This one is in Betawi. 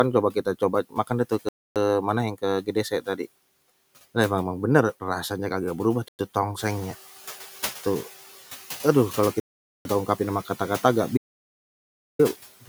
coba kita coba makan itu ke mana yang ke gdc tadi, lha memang benar rasanya kagak berubah tuh tongseng ya, tuh aduh kalau kita ungkapin sama kata kata gak dia